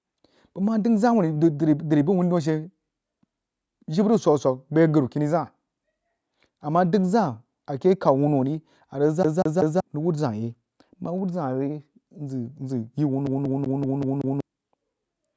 hunni daun ashe jibbə zag swak swək bai agaru kini zaa, a ma dangha zaa akeh kawu wunno ri a rig zəg rig wud zaa yei bəg ma wud zaa yei nzəg yi wunno